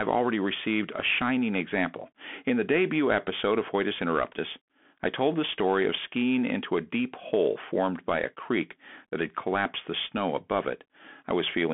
I've already received a shining example. In the debut episode of Hoytus Interruptus, I told the story of skiing into a deep hole formed by a creek that had collapsed the snow above it. I was feeling